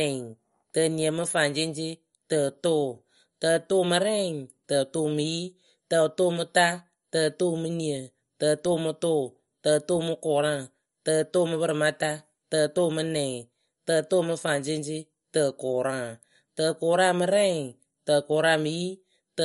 nɛŋ, tiniǝ mɨ faŋceŋceŋ, tǝtʊʊ, tǝtʊʊ mɨ rɛyɩ, tǝtʊʊ mɨ yi, tǝtʊʊ mɨ ta, tǝtʊʊ mɨ niǝ, tǝtʊʊ mɨ tʊʊ. tǝtʊʊ mɨ kʊraŋ, tǝtʊʊ mɨ pɨrɩmata, tǝtʊʊ mɨ nɛŋ, tǝtʊʊ faŋceŋceŋ, tǝkʊraŋ, tǝkʊraŋ mɨ rɛyɩ, tǝkʊraŋ mɨ yi,